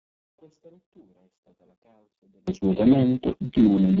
svuotamento di uno dei